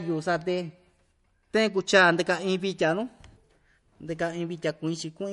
sate ten kucha ndɨka iin vitya nuu ndɨka iin vitya kuñi‑chi